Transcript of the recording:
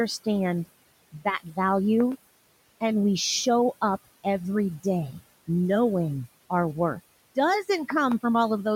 understand that value and we show up every day knowing our worth doesn't come from all of those